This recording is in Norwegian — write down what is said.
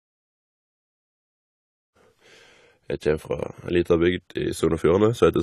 jeg kjem fra ei lita bygd i Sogn og Fjordane som heter